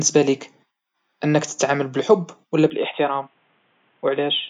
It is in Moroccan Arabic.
بالنسبة ليك، انك تتعامل بالحب ولا بالاحترام وعلاش؟